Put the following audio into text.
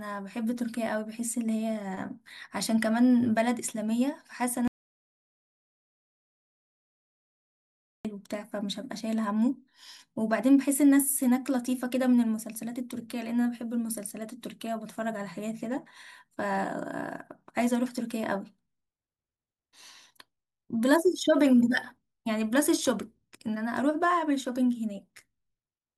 انا بحب تركيا قوي بحس ان هي عشان كمان بلد اسلاميه فحاسه ان وبتاع فمش هبقى شايله همه وبعدين بحس الناس هناك لطيفة كده من المسلسلات التركية لأن أنا بحب المسلسلات التركية وبتفرج على حاجات كده ف عايزة أروح تركيا قوي بلس الشوبينج بقى يعني بلس الشوبينج إن أنا أروح بقى أعمل شوبينج هناك